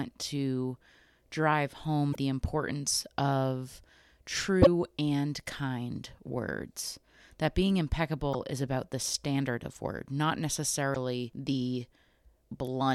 to drive home the importance of true and kind words. That being impeccable is about the standard of word, not necessarily the blunt